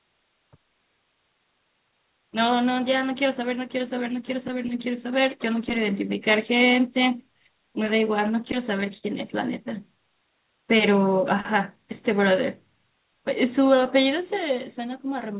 no, no, ya no quiero saber, no quiero saber, no quiero saber, no quiero saber. Yo no quiero identificar gente. Me da igual, no quiero saber quién es, la neta. Pero, ajá, este brother. Pues, Su apellido se suena como a